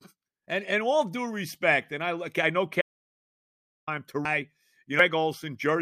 And and all due respect, and I I know Kevin time terrific guy. You know, Greg Olsen, Jersey